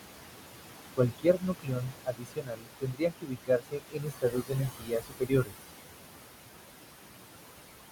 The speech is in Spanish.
Cualquier nucleón adicional tendría que ubicarse en estados de energía superiores.